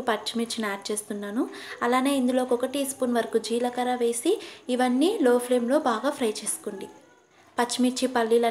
పచ్చిమిర్చిని యాడ్ చేస్తున్నాను అలానే ఇందులోకి ఒక టీ స్పూన్ వరకు జీలకర్ర వేసి ఇవన్నీ లో ఫ్లేమ్లో బాగా ఫ్రై చేసుకోండి పచ్చిమిర్చి పల్లీలన్నీ